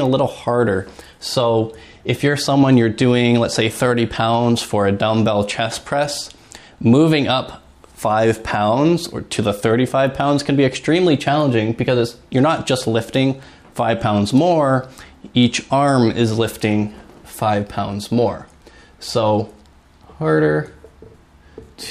a little harder. So if you're someone you're doing, let's say 30 pounds for a dumbbell chest press, moving up five pounds or to the 35 pounds can be extremely challenging because you're not just lifting five pounds more, each arm is lifting five pounds more. So harder